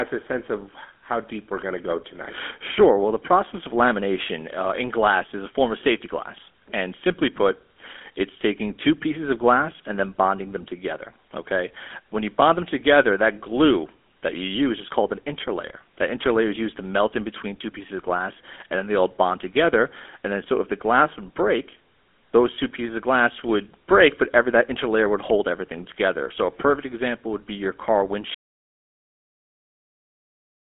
a sense of how deep we're going to go tonight. Sure. Well, the process of lamination uh, in glass is a form of safety glass. And simply put, it's taking two pieces of glass and then bonding them together. Okay. When you bond them together, that glue that you use is called an interlayer. That interlayer is used to melt in between two pieces of glass and then they all bond together. And then, so if the glass would break, those two pieces of glass would break, but every that interlayer would hold everything together. So a perfect example would be your car windshield.